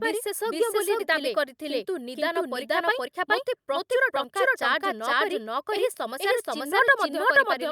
ବିଶେଷଜ୍ଞ ବୋଲି କରିଥିଲେ, କିନ୍ତୁ 'ନିଦାନ ପରୀକ୍ଷା' ପାଇଁ ମୋତେ ପ୍ରଚୁର ଟଙ୍କା ଚାର୍ଜ ନକରି ଏହି ସମସ୍ୟାର ଚିହ୍ନଟ ମଧ୍ୟ କରିପାରିଲେ